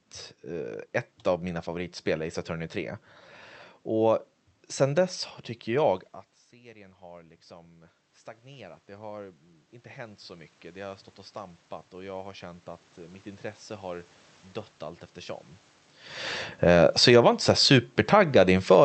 eh, ett av mina favoritspel, Ace Attorney 3. Och sen dess tycker jag att serien har liksom stagnerat. Det har inte hänt så mycket, det har stått och stampat och jag har känt att mitt intresse har dött allt eftersom. Eh, så jag var inte så här supertaggad inför